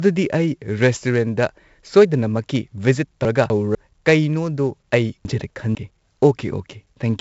ꯑꯗꯨꯗꯤ ꯑꯩ ꯔꯦꯁꯇꯨꯔꯦꯟꯗ ꯁꯣꯏꯗꯅꯃꯛꯀꯤ ꯚꯤꯖꯤꯠ ꯇꯧꯔꯨꯔꯒ ꯀꯩꯅꯣꯗꯣ ꯑꯩ ꯈꯟꯖꯔꯒꯦ ꯑꯣꯀꯦ ꯑꯣꯀꯦ ꯊꯦꯡꯀ꯭ꯌꯨ